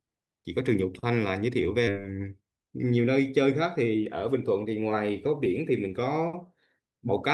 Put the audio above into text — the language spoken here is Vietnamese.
chỉ có Trường Thục Thanh là giới thiệu về còn nhiều nơi chơi khác thì ở Bình Thuận thì ngoài có biển thì mình có màu